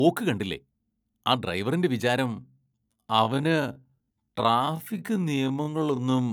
പോക്ക് കണ്ടില്ലേ, ആ ഡ്രൈവറിന്റെ വിചാരം അവന് ട്രാഫിക്ക് നിയമങ്ങളൊന്നും